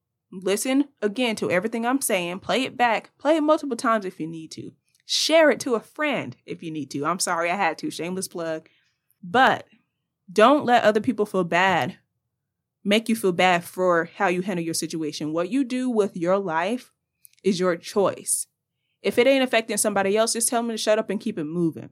Listen again to everything I'm saying. Play it back. Play it multiple times if you need to. Share it to a friend if you need to. I'm sorry I had to. Shameless plug. But don't let other people feel bad, make you feel bad for how you handle your situation. What you do with your life is your choice. If it ain't affecting somebody else, just tell them to shut up and keep it moving.